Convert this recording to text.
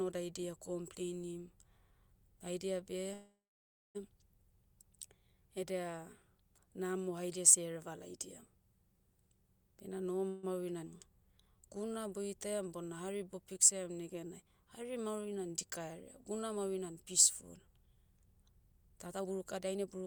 daidia kompleinim. Haidia beh, edea, namo haidia seh ereva laidiam. Bena nohomauri na namo. Guna boitaiam bona hari bo piksaiam negenai, hari maurina dikaerea guna maurinan peaceful. Tatau burukada haine